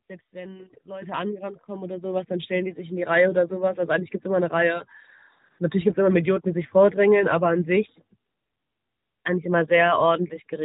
selbst wenn Leute angerannt kommen oder sowas, dann stellen die sich in die Reihe oder sowas. Also eigentlich gibt's immer eine Reihe. Natürlich gibt's immer Idioten, die sich vordrängeln, aber an sich eigentlich immer sehr ordentlich